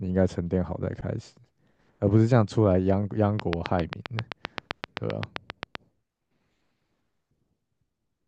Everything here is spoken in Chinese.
你应该沉淀好再开始，而不是这样出来殃殃国害民的，对啊，